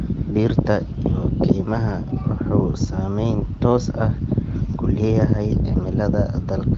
dhirta iyo keymaha wuxuu saameyn toos ah ku leeyahay cimilada dalka,